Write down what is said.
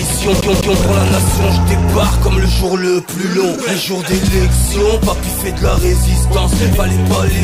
munitions Pour la nation je débarque comme le jour le plus long Un jour d'élection, papy fait de la résistance Fallait pas